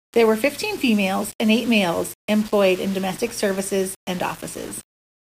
There were fifteen females and eight males employed in domestic services and offices.